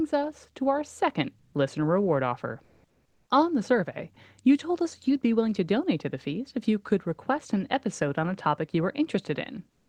us to our second listener reward offer. On the survey, you told us you'd be willing to donate to the feast if you could request an episode on a topic you were interested in.